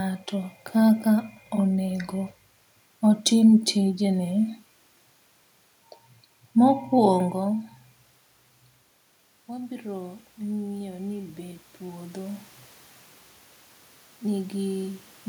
ng'ato kaka onego otim tijni, mokwongo wabiro ng'iyo ni be puodho nigi